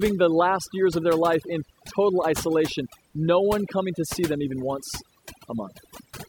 the last years of their life in total isolation, no one coming to see them even once a month.